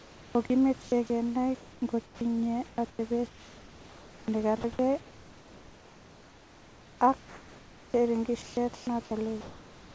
Kokimeche kenai kotkotinye atebet ne kargei ak cheringisyet noto leel